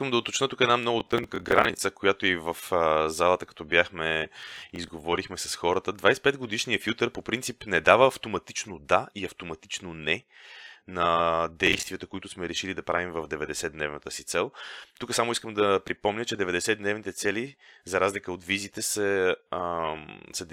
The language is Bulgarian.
да уточна тук една много тънка граница, която и в а, залата, като бяхме, изговорихме с хората. 25 годишният филтър по принцип не дава автоматично да и автоматично не на действията, които сме решили да правим в 90-дневната си цел. Тук само искам да припомня, че 90-дневните цели, за разлика от визите, са, а, са